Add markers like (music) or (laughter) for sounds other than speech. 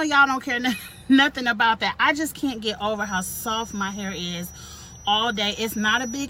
y'all don't care (laughs) nothing about that. I just can't get over how soft my hair is all day. It's not a big